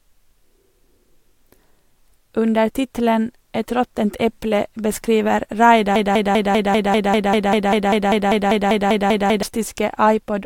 Under tittelen «Et råttent eple» beskriver Reidar monopolistiske iPod-